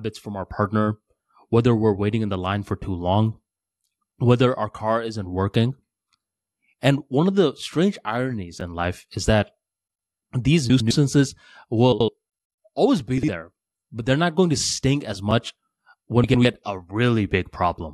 from our partner, whether we're waiting in the line for too long, whether our car isn't working. And one of the strange ironies in life is that these nuisances will always be there, but they're not going to stink as much when we get a really big problem,